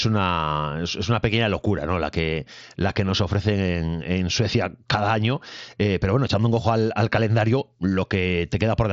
una, es una pequeña locura, ¿no? La que, la que nos ofrecen en, Suecia cada año. Eh, pero bueno, echando un ojo al, calendario, lo que te queda por